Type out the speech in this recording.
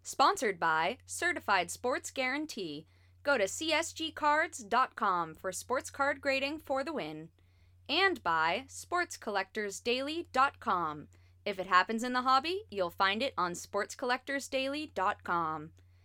Sponsored by Certified Sports Guarantee. Go to csgcards.com for sports card grading for the win. And by sportscollectorsdaily.com. If it happens in the hobby, you'll find it on sportscollectorsdaily.com.